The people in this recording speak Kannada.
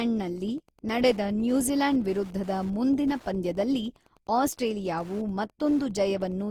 ನಲ್ಲಿ ನಡೆದ ನ್ಯೂಜಿಲೆಂಡ್ ವಿರುದ್ಧದ ಮುಂದಿನ ಪಂದ್ಯದಲ್ಲಿ ಆಸ್ಟ್ರೇಲಿಯಾವು ಮತ್ತೊಂದು ಜಯವನ್ನು